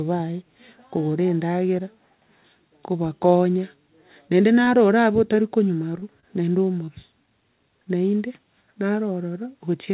baye, kogora endagera, kobakonya, naende naro orabe otari konywa marwa, naende omobe. Naenda, naro ororo. ogochie